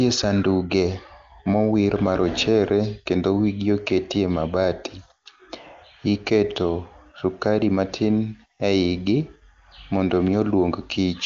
sanduge mowir ma rochere kendo wigi oketye mabati. Iketo sukari matin e igi, mondo omi oluong kich.